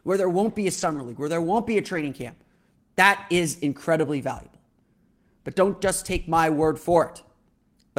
where there won't be a summer league, where there won't be a training camp, that is incredibly valuable. But don't just take my word for it.